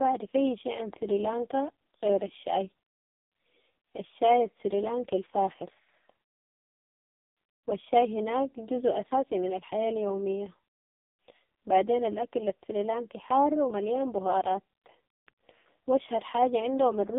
بعرف اي شي عن سيريلانكا غير الشاي، الشاي السيرلانكي الفاخر و الشاي هناك جزو اساسي من الحياة اليومية، بعدين ال اكل السريلانكي حار و مليان بهارات و اشهر حاجة عنهم الرز